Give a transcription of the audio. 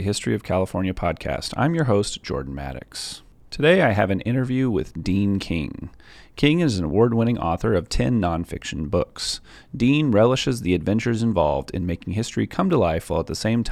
History of California podcast. I'm your host, Jordan Maddox. Today I have an interview with Dean King. King is an award winning author of 10 nonfiction books. Dean relishes the adventures involved in making history come to life while at the same